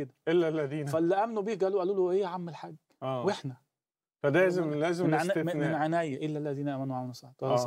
كده الا الذين فاللي امنوا بيه قالوا قالوا له ايه يا عم الحاج آه. واحنا فلازم لازم من, عنا من عناية الا الذين امنوا وعملوا الصالحات تواصوا